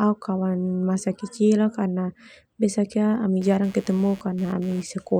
au kawan kecil karna besak ia ami jarang ketemu karna ami sekolah.